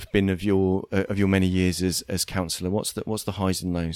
been of your uh, of your many years as as councillor? What's the what's the highs and lows?